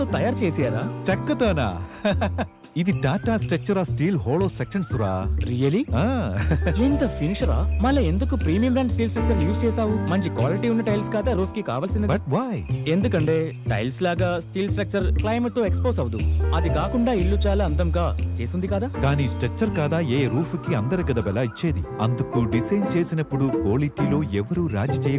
తయారు చేసారా చెక్కతోనా ఇది Tata structure steel hollow sections రా రియలీ ఎంత రా మళ్ళీ ఎందుకు premium brand steel structure use చేసావు మంచి క్వాలిటీ ఉన్న టైల్స్ కాదా రూఫ్ కి కావాల్సింది బట్ వై ఎందుకంటే టైల్స్ లాగా స్టీల్ స్ట్రక్చర్ క్లైమేట్ తో ఎక్స్పోజ్ అవదు అది కాకుండా ఇల్లు చాలా అందంగా చేసింది కదా కానీ స్ట్రక్చర్ కాదా ఏ రూఫ్ కి అందరి గద బెల ఇచ్చేది అందుకు డిజైన్ చేసినప్పుడు క్వాలిటీలో ఎవరూ రాజీ